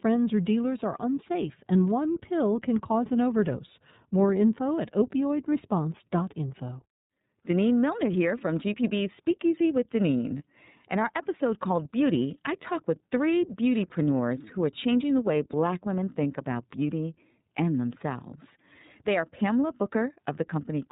friends or dealers are unsafe, and one pill can cause an overdose. More info at opioidresponse.info. Denene Millner here from GPB's Speakeasy with Denene. In our episode called Beauty, I talk with three beautypreneurs who are changing the way black women think about beauty and themselves. They are Pamela Booker of the company